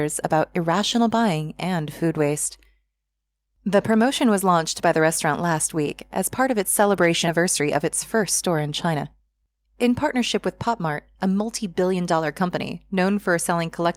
about irrational buying and food waste. The promotion was launched by the restaurant last week as part of its celebration anniversary of its first store in China in partnership with PopMart, a multi billion dollar company known for selling collectible